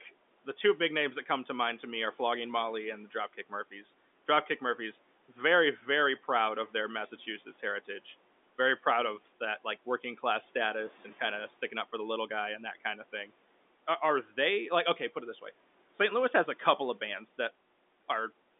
the two big names that come to mind to me are Flogging Molly and the Dropkick Murphys. Dropkick Murphys, very, very proud of their Massachusetts heritage, very proud of that like working class status and kind of sticking up for the little guy and that kind of thing. Are, are they like, okay, put it this way St. Louis has a couple of bands that are